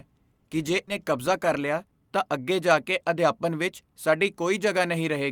ਕਿ ਜੇ ਨੇ ਕਬਜ਼ਾ ਕਰ ਲਿਆ ਤਾਂ ਅੱਗੇ ਜਾ ਕੇ ਅਧਿਆਪਨ ਵਿੱਚ ਸਾਡੀ ਕੋਈ ਜਗ੍ਹਾ ਨਹੀਂ ਰਹੇਗੀ।